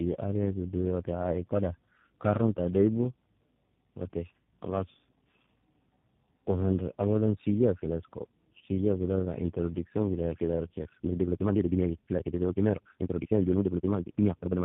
duwo, adeye akediro duyo, wote a ekolla karron ta dayi bo. Wote halas awolan sijea fileskorno, sijea fileskaria introdiksiongedea filerki, nidevelopema ndeye do dimiaye filerki, developemaro introdiksa ñonowu developema timiwa problematik